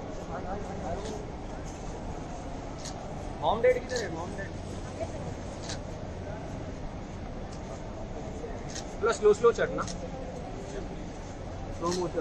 mom dad किधर है mom dad थोड़ा स्लो स्लो चढ़ना स्लो मोशन